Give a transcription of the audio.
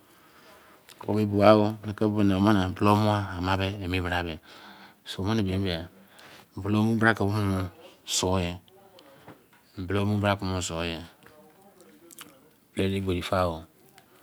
kere bar ama mi bra meh omene soi bulu bi me bra me omen oni pe-le de gbenifa